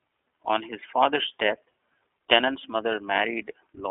On his father's death, Tennant's mother married Lord